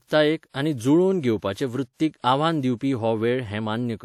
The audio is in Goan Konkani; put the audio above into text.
सोंशिकतायेक आनी जुळोवन घेवपाचे वृत्तीक आव्हान दिवपी हो वेळ हें मान्य कर.